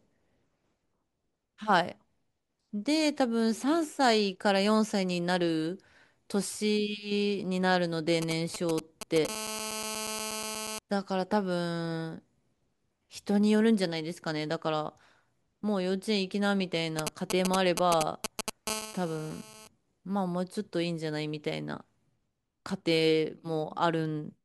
はい。で、多分3歳から4歳になる年になるので、年少って。だから多分、人によるんじゃないですかね。だから、もう幼稚園行きなみたいな家庭もあれば、多分、まあもうちょっといいんじゃないみたいな。家庭もあるん